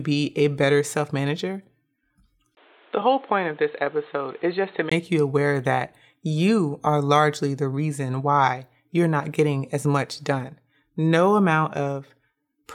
be a better self manager. The whole point of this episode is just to make you aware that you are largely the reason why you're not getting as much done. No amount of